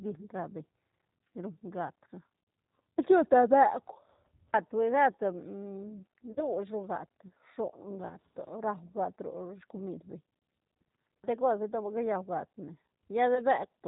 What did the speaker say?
rdil ra beñ ruñ gat ga, chul te beuk gat hui gat shuuch ru gat rshon gat to rau gat ro scomid beñ te cose to ba callua gat ne lla de buek